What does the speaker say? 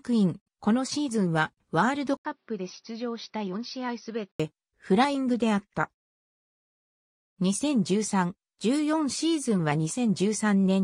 クイン。このシーズンはワールドカップで出場した4試合すべてフライングであった。2013-14シーズンは2013年